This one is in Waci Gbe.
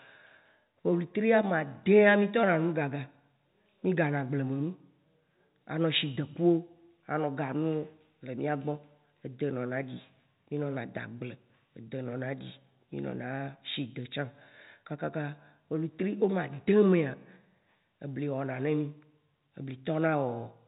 Ď wétri amadĩa, mi tɔna nu gagã. Mi gana agbléme nu. A nɔ shi dékuwo, anɔ ganuwo le mia gbɔ. Edé nɔna ɖi, mi nɔna dagble edé nɔna ɖi, mi nɔna shi dé tsã kakaka, ƒe wétri omadĩ méa, ebli wɔna nɛ mi. Ebli tɔna wɔwɔ